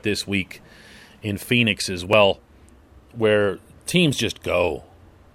this week in Phoenix as well, where teams just go.